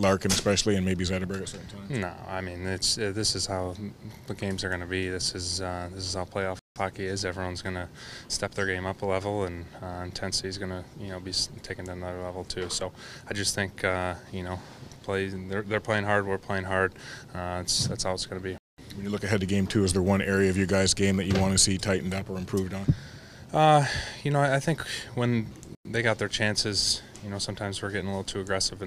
Larkin, especially, and maybe Zetterberg at certain time? No, I mean it's uh, this is how the games are going to be. This is uh, this is how playoff hockey is. Everyone's going to step their game up a level, and uh, intensity is going to you know be taken to another level too. So I just think you know play. They're, they're, playing hard. We're playing hard. Uh, that's how it's going to be. When you look ahead to game two, is there one area of your guys' game that you want to see tightened up or improved on? Uh, you know, I think when they got their chances, you know, sometimes we're getting a little too aggressive